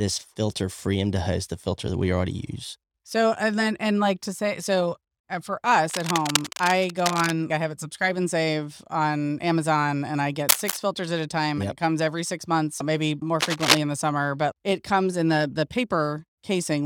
this filter frame to house the filter that we already use. So and then and like to say so uh, for us at home, I go on. I have it subscribe and save on Amazon, and I get six filters at a time. Yep. It comes every six months, maybe more frequently in the summer, but it comes in the the paper casing